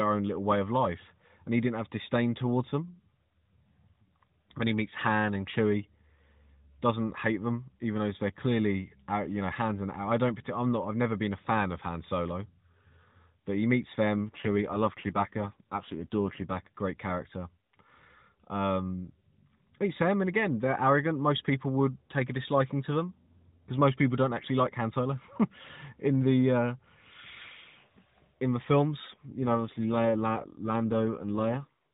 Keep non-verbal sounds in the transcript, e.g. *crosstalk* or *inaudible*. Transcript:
their own little way of life and he didn't have disdain towards them. When he meets Han and Chewie, doesn't hate them, even though they're clearly out, you know hands and out. I don't. I'm not. I've never been a fan of Han Solo, but he meets them. Chewie. I love Chewbacca. Absolutely adore Chewbacca. Great character. Um, meets them, and again they're arrogant. Most people would take a disliking to them because most people don't actually like Han Solo *laughs* in the uh, in the films. You know, obviously Leia, La- Lando, and Leia.